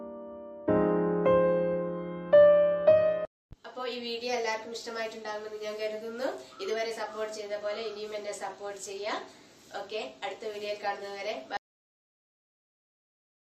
ഈ വീഡിയോ എല്ലാവർക്കും ഇഷ്ടമായിട്ടുണ്ടാകുമെന്ന് ഞാൻ കരുതുന്നു ഇതുവരെ സപ്പോർട്ട് ചെയ്ത പോലെ ഇനിയും എന്നെ സപ്പോർട്ട് ചെയ്യാം ഓക്കെ അടുത്ത വീഡിയോയിൽ കാണുന്നതുവരെ ബൈ